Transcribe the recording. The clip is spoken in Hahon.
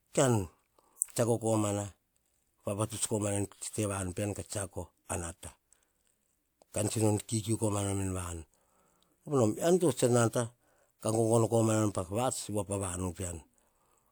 Kan tsiako komana va vatuts komana tsi te vanu pean ka tsiako a nata. Ka tsi kikiu komana nom en vanu. Op nom, eyian to tse nata, ka go gono ko ma na enom pa vats pa vanu pean.